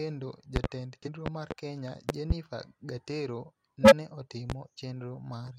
kendo jatend chenro mar Kenya, Jennifer Gatero, nene otimo chenro mare